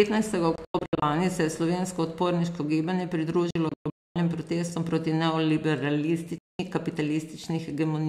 Petnajstega oktobra lani se je slovensko odporniško gibanje pridružilo globalnim protestom proti neoliberalistični, kapitalistični hegemoniji.